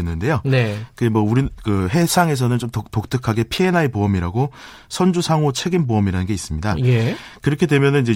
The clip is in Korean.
드는데요. 네. 그 뭐 우리 그 해상에서는 좀 독, 특하게 피해 나의 보험이라고 선주 상호 책임 보험이라는 게 있습니다. 예. 그렇게 되면은 이제